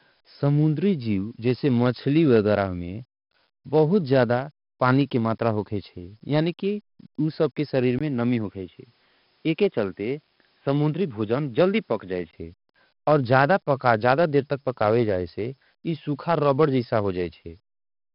समुद्री जीव जैसे मछली वे गराह में बहुत जादा पानी के मात्रा होगे जैसे यानि की उसब के सरीर में नमी होगे जैसे एके चलते समुद्री भोजान जल्दी पक जैसे और जादा पका जादा देर तक पकावे जैसे इस सुखा रोबर जीसा हो जैसे